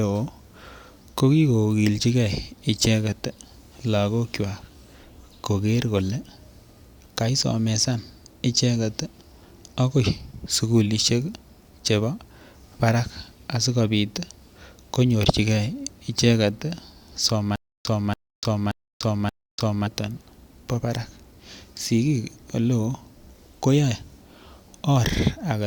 oo ko kigogywak koger kole kaisomesan icheget agoi sukulishek chebo barak asikopit konyorjigee icheget somanet choton bo barak sigik ole oo koyoe or